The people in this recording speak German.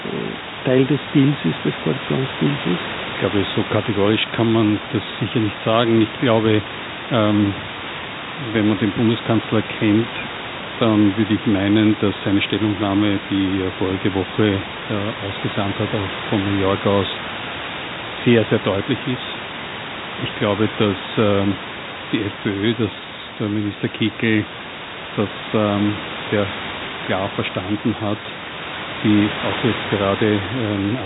Teil des Deals ist, des Koalitionsdeals ist? Ich glaube, so kategorisch kann man das sicher nicht sagen. Ich glaube, ähm, wenn man den Bundeskanzler kennt, dann würde ich meinen, dass seine Stellungnahme, die er vorige Woche ausgesandt hat, auch von New York aus sehr, sehr deutlich ist. Ich glaube, dass ähm, die FPÖ, dass der Minister Kickel das ähm, sehr klar verstanden hat. Die auch jetzt gerade ähm,